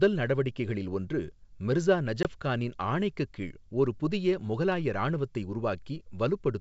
முதல் நடவடிக்கைகளில் ஒன்று, மிர்சா நஜஃப் கானின் ஆணைக்குக் கீழ் ஒரு புதிய முகலாய இராணுவத்தை உருவாக்கி